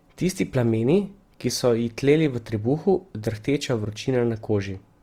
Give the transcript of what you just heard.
Tisti plameni, ki so ji tleli v trebuhu, drhteča vročina na koži.